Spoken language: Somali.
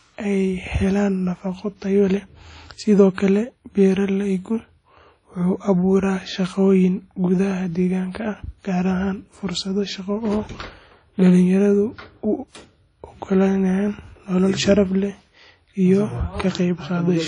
ay helaan nafaqo tayo leh. Sidoo kale, beeraleygu wuxuu abuuraa shaqooyin gudaha deegaanka ah, gaar ahaan fursado shaqo oo dalinyaradha u oggolaanaya dhalinyarada inay helaan nolol sharaf leh iyo ka qaybqaadasho